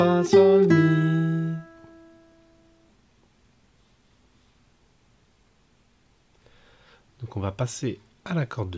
fa, sol, mi. Donc on va passer à la corde de